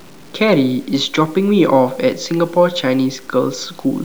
Carie IS dropping Me off At Singapore Chinese Girls' School